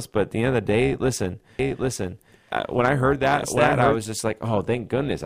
but at the end of the day, listen, uh, when I heard that stat, I was just like, oh, thank goodness.